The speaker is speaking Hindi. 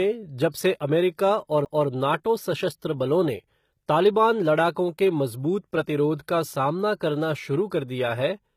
में जबसे अमेरिका और नाटो सशस्त्र बलों ने तालिबान लड़ाकों के मज़बूत प्रतिरोध का सामना करना शुरू कर दिया है,